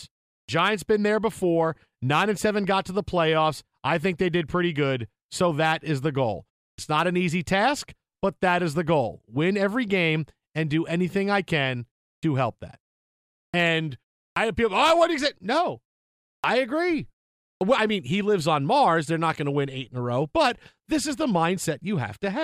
Giants been there before. Nine and seven got to the playoffs. I think they did pretty good. So that is the goal. It's not an easy task, but that is the goal. Win every game and do anything I can to help that. And I appeal. Oh, what is it? say no. I agree. Uh, I mean, he lives on Mars. They're not going to win eight in a row, but this is the mindset you have to